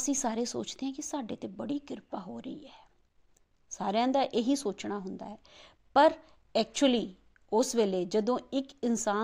ਅਸੀਂ ਸਾਰੇ ਸੋਚਦੇ ਹਾਂ ਕਿ ਸਾਡੇ ਤੇ ਬੜੀ ਕਿਰਪਾ ਹੋ ਰਹੀ ਹੈ ਸਾਰਿਆਂ ਦਾ ਇਹੀ ਸੋਚਣਾ ਹੁੰਦਾ ਹੈ ਪਰ ਐਕਚੁਅਲੀ ਉਸ ਵੇਲੇ ਜਦੋਂ ਇੱਕ ਇਨਸਾਨਸ